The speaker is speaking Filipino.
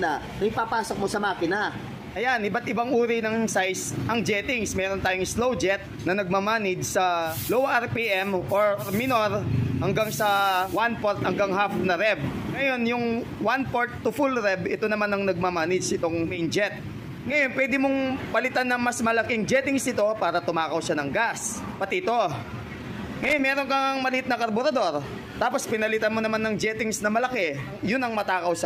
na ipapasok mo sa makina. Ayan, iba't ibang uri ng size ang jettings. Meron tayong slow jet na nagmamanage sa low RPM or minor hanggang sa 1 fourth hanggang half na rev. Ngayon, yung 1 fourth to full rev, ito naman ang nagmamanage itong main jet. Ngayon, pwede mong palitan ng mas malaking jettings ito para tumakaw siya ng gas. Pati ito, ngayon, meron kang maliit na karburador. Tapos pinalitan mo naman ng jettings na malaki. Yun ang matakaw sa